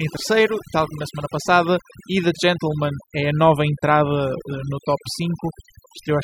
em terceiro, tal como na semana passada, e The Gentleman é a nova entrada eh, no top 5. Estreou